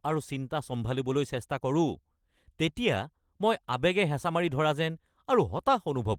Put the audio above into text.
আৰু চিন্তা চম্ভালিবলৈ চেষ্টা কৰোঁ তেতিয়া মই আৱেগে হেঁচা মাৰি ধৰা যেন আৰু হতাশ অনুভৱ